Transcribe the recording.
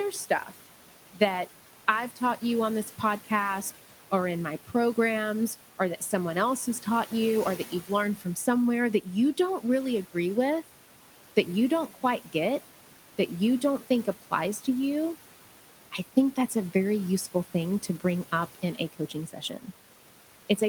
there's stuff that I've taught you on this podcast or in my programs or that someone else has taught you or that you've learned from somewhere that you don't really agree with, that you don't quite get, that you don't think applies to you, I think that's a very useful thing to bring up in a coaching session. It's a